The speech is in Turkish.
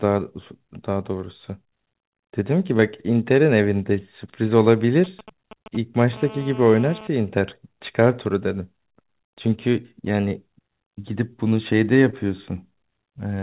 daha daha doğrusu. Dedim ki bak Inter'in evinde sürpriz olabilir. İlk maçtaki gibi oynarsa Inter çıkar turu dedim. Çünkü yani gidip bunu şeyde yapıyorsun.